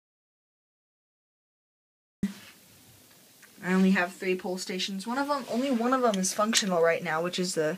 the I only have three pull stations. One of them, only one of them is functional right now, which is the